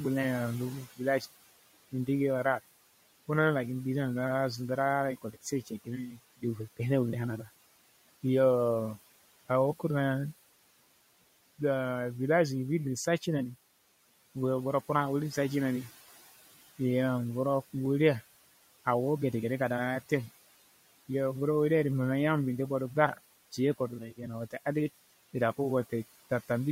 ngulleia ndu vilajin minde ngeiwa raar, kunaa lakin ndina ngaaso ndaraaro ye koneksion cekina ye, developeyina woleana laa. Yowo awo kunaa,«hesitation» vilaji n villi n sacina adi, yowo nguro kura n wolli n sacina adi, yowo nguro wollia awo ngedengede kadaa te, yowo nguro wollia adi ma yam minde kodu dar ciyo kodu nanceina, wote adiyi cidaku wote, tatambi,